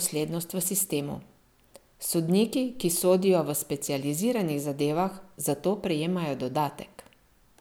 nedoslednost v sistemu: "Sodniki, ki sodijo v specializiranih zadevah, za to prejemajo dodatek.